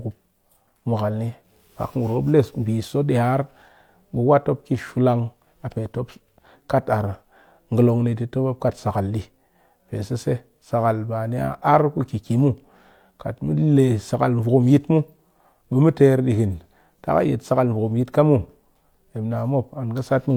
pak ngurum mop le so diyar be wat mop ki sulang a pe ti mop kat ar ngolon ti mop kat sakal ba niya arr ku kiki muw kat mu le sakal vuwm yit mu be mu ter dighin ta ka yet sakal vwum yit ka muw emna mop